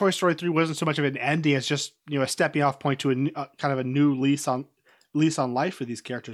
Toy Story three wasn't so much of an ending; as just you know a stepping off point to a, a kind of a new lease on lease on life for these characters,